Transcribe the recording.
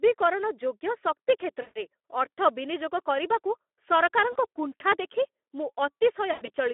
ନବୀକରଣ ଯୋଗ୍ୟ ଶକ୍ତି କ୍ଷେତ୍ରରେ ଅର୍ଥ ବିନିଯୋଗ କରିବାକୁ ସରକାରଙ୍କ କୁଣ୍ଠା ଦେଖି ମୁଁ ଅତିଶୟ ବିଚଳିତ।